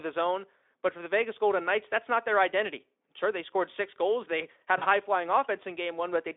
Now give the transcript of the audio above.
the zone. But for the Vegas Golden Knights, that's not their identity. Sure, they scored six goals. They had high flying offense in game one, but they